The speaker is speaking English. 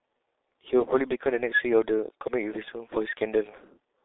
he will probably become the next C E O of the company if IT wasn't for his scandal